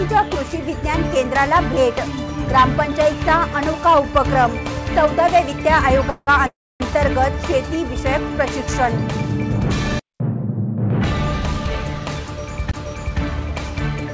कृषी विज्ञान केंद्राला भेट ग्रामपंचायतचा अनोखा उपक्रम चौदाव्या आयोगा अंतर्गत शेती विषयक प्रशिक्षण